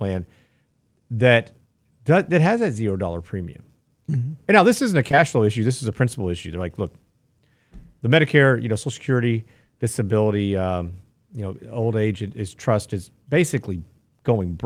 plan that that, that has that zero dollar premium. Mm-hmm. And now this isn't a cash flow issue. This is a principal issue. They're like, look, the Medicare, you know, Social Security, disability, um, you know, old age is trust is basically going broke